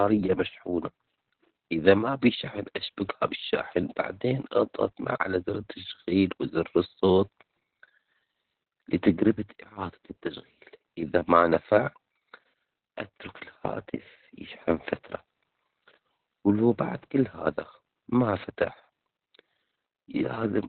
المشحونة، إذا ما فيه شحن أشبكها بالشاحن، بعدين أضغط معاً على زر التشغيل وزر الصوت لتجربة إعادة التشغيل، إذا ما نفع، أترك الهاتف يشحن فترة، ولو بعد كل هذا ما فتح، لازم